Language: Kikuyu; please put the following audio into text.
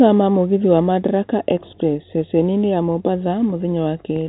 mathaa ma mũgithi wa madaraka express ceceni-inĩ ya mombatha mũthenya wa keri